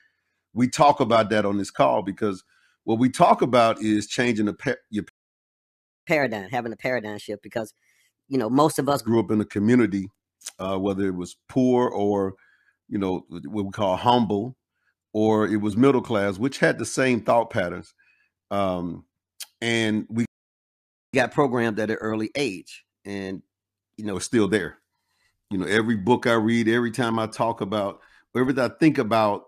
we talk about that on this call because what we talk about is changing par- your paradigm, having a paradigm shift because you know most of us grew up in a community uh, whether it was poor or, you know, what we call humble, or it was middle class, which had the same thought patterns. Um, and we got programmed at an early age, and you know, it's still there. You know, every book I read, every time I talk about, every time I think about